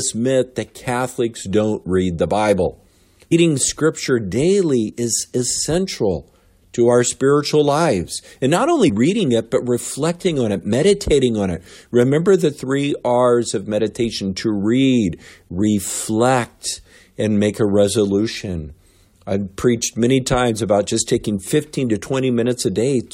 myth that Catholics don't read the Bible. Reading Scripture daily is essential to our spiritual lives. And not only reading it, but reflecting on it, meditating on it. Remember the three R's of meditation to read, reflect, and make a resolution. I've preached many times about just taking 15 to 20 minutes a day